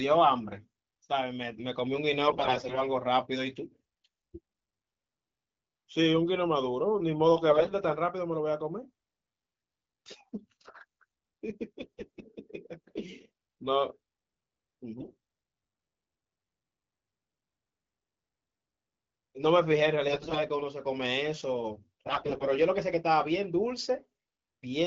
dio hambre, ¿sabes? Me, me comí un guineo para hacerlo algo rápido y tú. Sí, un guineo maduro, ni modo que verde, tan rápido me lo voy a comer. No, ujú. No me fijé, en realidad tú sabes que uno se come eso rápido, pero yo lo que sé que estaba bien dulce, bien